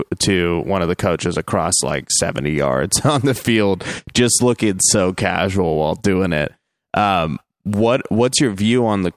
to one of the coaches across like 70 yards on the field just looking so casual while doing it um, what what's your view on the